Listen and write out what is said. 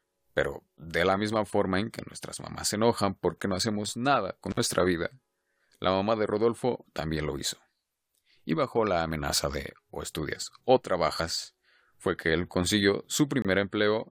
pero de la misma forma en que nuestras mamás se enojan porque no hacemos nada con nuestra vida, la mamá de Rodolfo también lo hizo. Y bajo la amenaza de o estudias o trabajas, fue que él consiguió su primer empleo